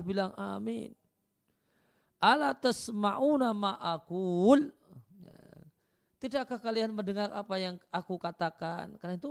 bilang amin. Ala tasma'una ma'akul. Ya. Tidakkah kalian mendengar apa yang aku katakan? Kalian itu